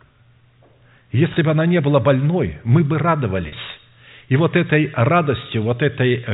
Если бы она не была больной, мы бы радовались. И вот этой радостью, вот этой